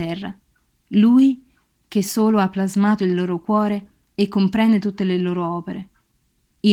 terra. Lui, che solo ha plasmato il loro cuore e comprende tutte le loro opere. Il